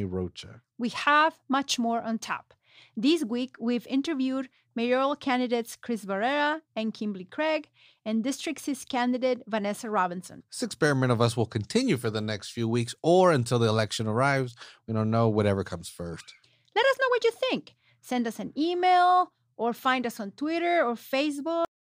Rocha. We have much more on tap. This week, we've interviewed mayoral candidates Chris Barrera and Kimbley Craig, and District 6 candidate Vanessa Robinson. This experiment of us will continue for the next few weeks or until the election arrives. We don't know whatever comes first. Let us know what you think. Send us an email or find us on Twitter or Facebook.